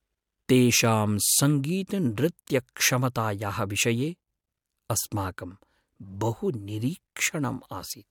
तेषां सङ्गीतनृत्यक्षमतायाः विषये अस्माकं बहु निरीक्षणम् आसीत्।